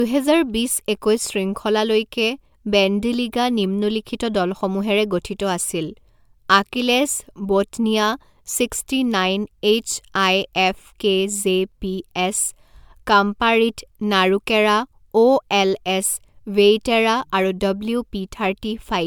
দুহেজাৰ বিছ একৈছ শৃংখলালৈকে বেণ্ডীলিগা নিম্নোল্লিখিত দলসমূহেৰে গঠিত আছিল আকিলেছ ব'টনিয়া sixty nine H I F K J P S কাম্পাৰিট নাৰুকেৰা অ' এল এছ ভেইটেৰা আৰু ডব্লিউ পি থাৰ্টি ফাইভ।